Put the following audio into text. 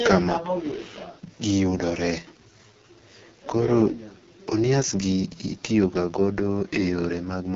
kama giyudore. Koro onias gi itiyoga godo e yore mag